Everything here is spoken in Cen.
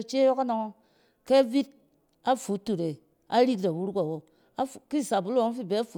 ace yↄkↄnↄng ↄng kɛ vit a futue e, arik da wuruk awo. Af-ki sabulu ↄng fi bɛ